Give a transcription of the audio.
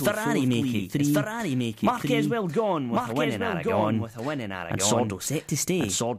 full of glee as Ferrari make it three, Marquez well gone with a win in Aragon, and Sordo